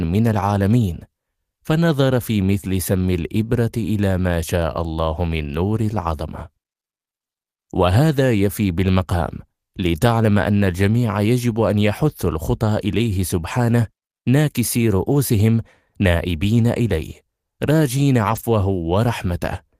من العالمين فنظر في مثل سم الابره الى ما شاء الله من نور العظمه وهذا يفي بالمقام لتعلم أن الجميع يجب أن يحث الخطى إليه سبحانه ناكسي رؤوسهم نائبين إليه راجين عفوه ورحمته